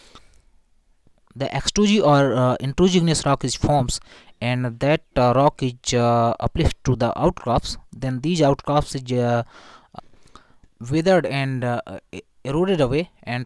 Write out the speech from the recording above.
the extrusion or uh, intrusiveness rock is forms and that uh, rock is uh, uplifted to the outcrops then these outcrops is uh, withered and uh, eroded away and